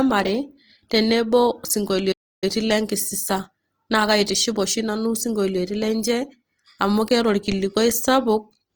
seremare, tenebo isinkoloitin le nkisisa, naa kaitiship oshi nanu isinkoloitin lenche, amu keeta orkilikuai sapuk